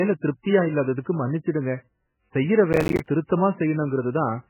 வேலை திருப்தியா இல்லாததுக்கு மன்னிச்சுடுங்க, செய்யுற வேலைய திருத்தமா செய்யணுங்கறது தான்